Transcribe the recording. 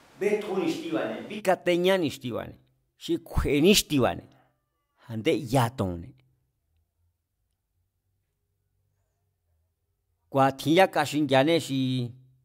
betju ni̱xtiba̱ne̱ bíkateñá ni̱xtiba̱ne̱, xi kju̱e̱e níxtiba̱ne̱ a̱ndé ya to̱ṉne̱, kua̱ tjin yaka xingi̱a̱anee̱ xii